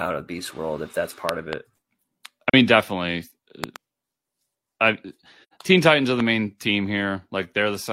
on at Beast World if that's part of it. I mean, definitely. Uh, I Teen Titans are the main team here. Like they're the center